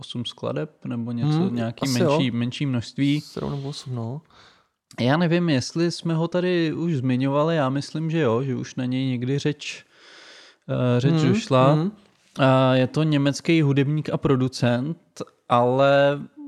Osm skladeb nebo něco, hmm, nějaký menší, menší množství. 7 8, no. Já nevím, jestli jsme ho tady už zmiňovali, já myslím, že jo, že už na něj někdy řeč, eh, řeč hmm, došla. Hmm. Je to německý hudebník a producent, ale